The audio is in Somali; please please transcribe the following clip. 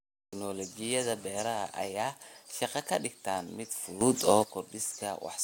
Tiknoolajiyada beeraha ayaa shaqada ka dhigta mid fudud oo kordhisa wax